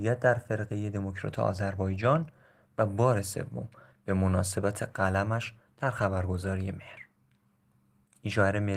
در فرقه دموکرات آذربایجان و بار سوم به مناسبت قلمش در خبرگزاری مهر این شاعر